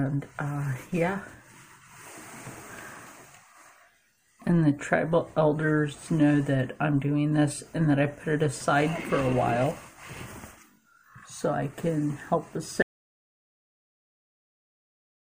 And uh, yeah. And the tribal elders know that I'm doing this and that I put it aside for a while so I can help the